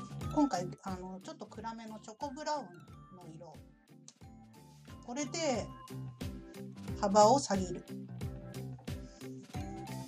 今回あのちょっと暗めのチョコブラウンの色これで幅を下げる。